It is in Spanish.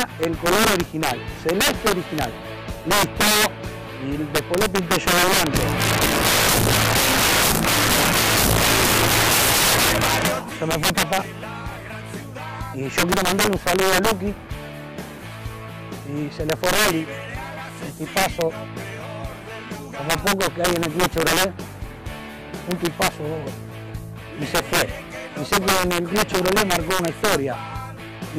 el color original, celeste original. Listo, y después lo pinté yo de blanco. me fue papá. Y yo quiero mandarle un saludo a Lucky. Y se le fue Rolly, un tipazo, como pocos que hay en el Club Chevrolet, un tipazo, y se fue. Y sé que en el Club Chevrolet marcó una historia.